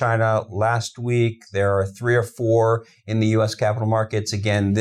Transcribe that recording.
China last week. There are three or four in the U.S. capital markets again